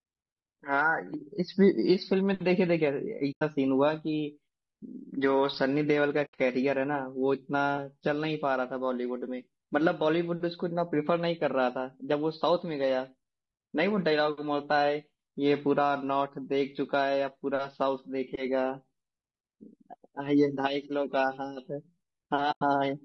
हाँ इस इस फिल्म में देखिए देखिए ऐसा सीन हुआ कि जो सन्नी देओल का कैरियर है ना वो इतना चल नहीं पा रहा था बॉलीवुड में मतलब बॉलीवुड उसको इतना प्रिफर नहीं कर रहा था जब वो साउथ में गया नहीं वो डायलॉग बोलता है ये पूरा नॉर्थ देख चुका है अब पूरा साउथ देखेगा हाँ, ये ढाई किलो का हाथ है। हाँ हाँ हाँ